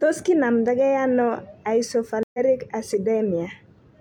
Tos kinamda ge ano isovaleric acidemia?